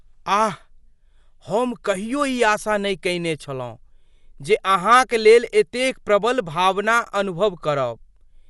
आह! हम कहियो ई आशा नहि कयने छलहुँ जे अहाँक लेल एतेक प्रबल भावना अनुभव करब।